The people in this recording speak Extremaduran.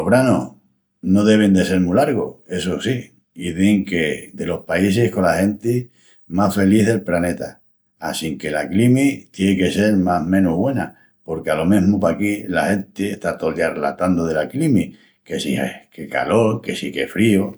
branus no devin de sel mu largus. Essu sí, izin qu'es delos paísis cola genti más felís del praneta assinque la climi tien que sel más menus güena, porque alo mesmu paquí, la genti está tol día relatandu dela climi, que si eh qué calol, que si qué fríu...